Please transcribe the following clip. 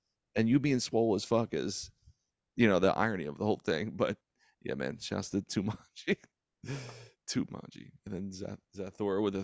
and you being swole as fuck is, you know, the irony of the whole thing. But yeah, man, shouts to Jumanji, Jumanji, and then Zathura with a,